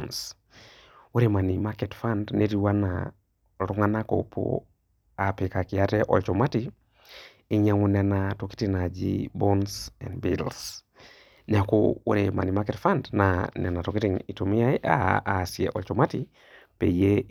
bonds ore money market fund netiu anaa iltung'ana oopuo apikaki aate olchumati einyang'u Nena tokitin naaji bonds and bills. Neaku ore money market fund naa nena tokin eitumiya aasie olchumati peyie